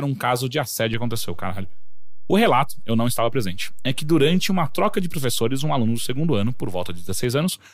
um caso de assédio que aconteceu, caralho. O relato, eu não estava presente, é que durante uma troca de professores, um aluno do segundo ano, por volta de 16 anos,